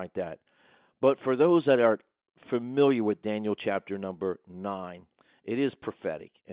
like that. But for those that are familiar with Daniel chapter number 9, it is prophetic and